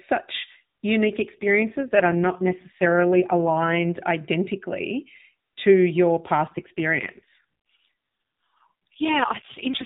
such unique experiences that are not necessarily aligned identically to your past experience? Yeah, it's interesting